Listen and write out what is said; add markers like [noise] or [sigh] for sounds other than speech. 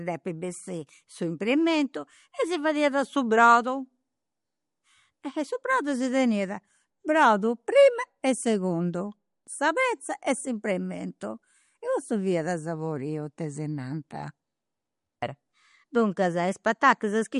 ndi depi bessiri su prenimentu e si fadiat su brodu. Su brodu si teniat, brodu prima e segundu, sa petza e su prenimentu. Cussu fiat saboriu, tesinanta. [unintelligible] Duncas is patatas a